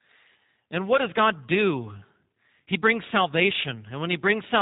And what does God do? He brings salvation. And when He brings